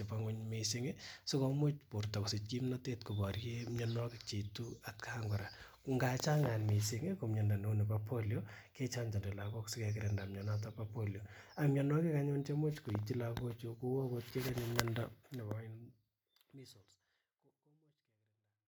chebo ng'weny missing sikomuch borto kosich kimnotet koborien mionwogik cheitu atkan tugul kora ko ngap chan kora ko miondo neu polio kechonjoni lagok sikekirinda mionoton bo polio ak mionwogik anyun cheimuch koityi logochu kou miondo nekochin measles komuch kekirinda